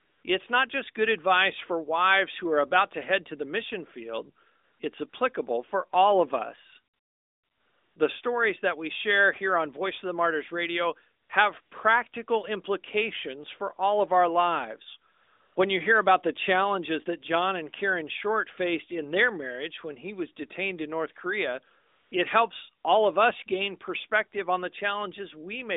It's not just good advice for wives who are about to head to the mission field, it's applicable for all of us. The stories that we share here on Voice of the Martyrs Radio have practical implications for all of our lives. When you hear about the challenges that John and Karen Short faced in their marriage when he was detained in North Korea, it helps all of us gain perspective on the challenges we may